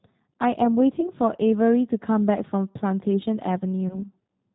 I am waiting for Avery to come back from Plantation Avenue